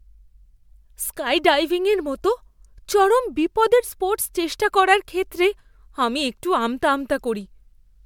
স্কাইডাইভিংয়ের মতো চরম বিপদের স্পোর্টস চেষ্টা করার ক্ষেত্রে আমি একটু আমতা আমতা করি।